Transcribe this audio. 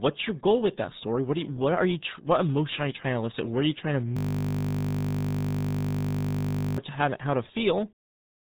what's your goal with that story? What do you, what are you what emotion are you trying to elicit? What are you trying to move to how to, how to feel?